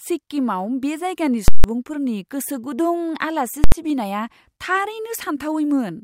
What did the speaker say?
सिक्किमाव बे जायगानि सुबुंफोरनि गोसो गुदुं आलासि सिबिनाया थारैनो सानथावैमोन!